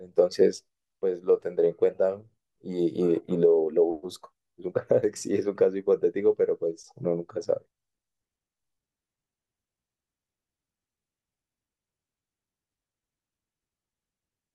entonces pues lo tendré en cuenta y, y- y lo, lo busco. Es un, ca- sí, es un caso hipotético, pero pues uno nunca sabe.